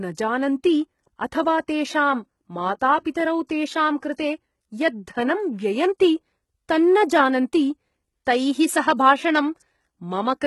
न जानन्ति अथवा तेषां मातापितरौ तेषां कृते यत् धनं व्ययन्ति तन्न जानन्ति, तैः सह भाषणं मम